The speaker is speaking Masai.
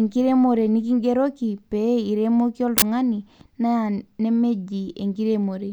enkiremore niking`eroki pee iremoki oltung`ani naa nemeji enkiremore.